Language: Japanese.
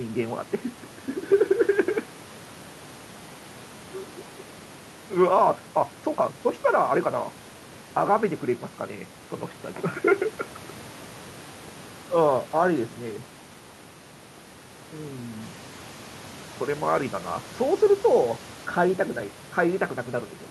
人間はって。うわあ、あ、そうか。そしたら、あれかな。あがめてくれますかね、その人たちは。うん、ありですね。うん、それもありだな。そうすると、帰りたくない、帰りたくなくなるんですよ